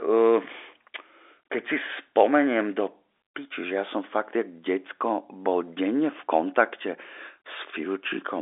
keď si spomeniem do piči, že ja som fakt jak decko bol denne v kontakte s Filčikom,